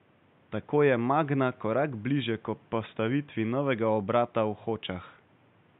Tako je Magna korak bližje k postavitvi novega obrata v Hočah.